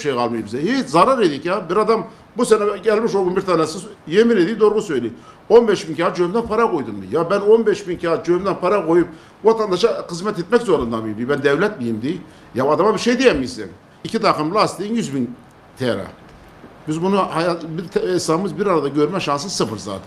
şey kalmıyor bize. Hiç zarar edik ya. Bir adam bu sene gelmiş o bir tanesi yemin ediyor doğru söylüyor. 15 bin kağıt cebimden para koydum diye. Ya ben 15 bin kağıt cebimden para koyup vatandaşa hizmet etmek zorunda mıyım diye. Ben devlet miyim diye. Ya adama bir şey diyemezsin. İki takım lastiğin 100 bin TL. Biz bunu hayat, bir, hesabımız e, bir arada görme şansı sıfır zaten.